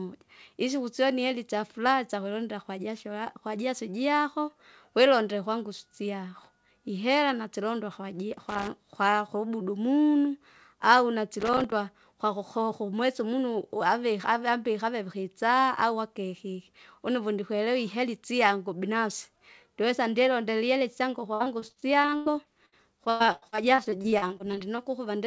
isiku syoni hera isyafuraa syakulonda kwajasho ya- kwajaso ijako, wilondile kwangu usu- siaho, iheranasilondwa kwaji- kwa- kwakubudu umunu au nasilondwa kwakukoku umwesi umunu uavika avi ambika avivi kitsaa au akikiki. Uno vundikwelewi ihela isyangu binafsi, ndiwesa ndyelondele ihera isyangu kwangu syango, kwa- kwajasho ijangu nandino kukuva